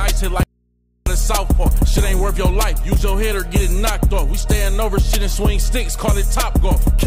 ice hit like it southpaw. Shit ain't worth your life. Use your head or get it knocked off. We staying over shit and swing sticks, call it top golf.